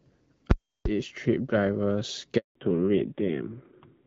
each trip drivers get to rate them